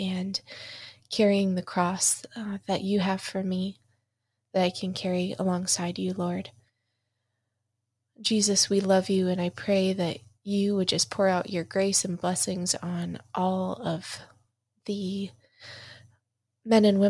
and carrying the cross uh, that you have for me that I can carry alongside you, Lord. Jesus, we love you, and I pray that you would just pour out your grace and blessings on all of the men and